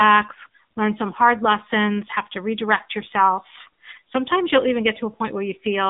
setbacks, learn some hard lessons, have to redirect yourself. Sometimes you'll even get to a point where you feel